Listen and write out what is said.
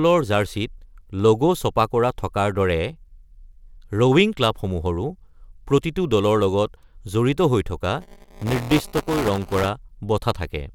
দলৰ জাৰ্চিত ল’গ’ ছপা কৰা থকাৰ দৰে ৰ'ৱিং ক্লাবসমূহৰো প্ৰতিটো দলৰ লগত জড়িত হৈ থকা নিৰ্দিষ্টকৈ ৰং কৰা বঠা থাকে।